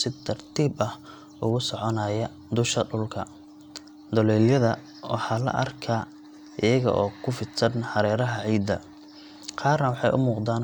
si tartiib ah uga soconaya dusha dhulka. Doolleyda waxaa la arkaa iyaga oo ku fidsan hareeraha ciidda, qaarna waxay u muuqdaan